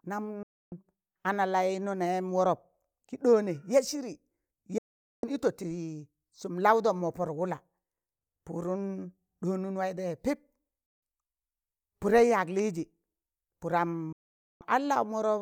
nam ana laị nụnẹm wọrop kị ɗọọnẹ, ya shiri ịtọ ti sụm laụdọm mọ wa pọdụk wụla, pụdụm ɗọọnụm waị taịzẹ pịp pụrẹị yaag lịịzi,̣ pụdam an lawọn wọrap